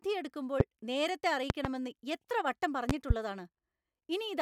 അവധിയെടുക്കുമ്പോൾ നേരത്തെ അറിയിക്കണമെന്ന് എത്രവട്ടം പറഞ്ഞിട്ടുള്ളതാണ്; ഇനി ഇത്